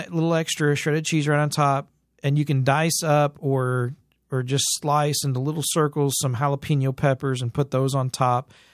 that little extra shredded cheese right on top, and you can dice up or or just slice into little circles some jalapeno peppers and put those on top.